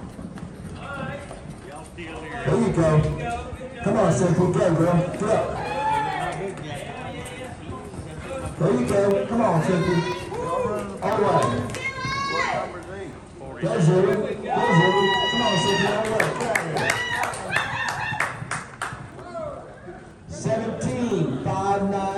There you go. Come on, Cynthia. Go, girl. Get up. There you go. Come on, Cynthia. All right. There's you. There's you. Come on, Cynthia. All right. 17, 590.